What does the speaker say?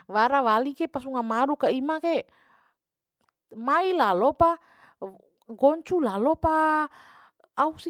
wara wali ke pas unga maru ka ima ke mai lalo pa nggoncu lalo mpa ausih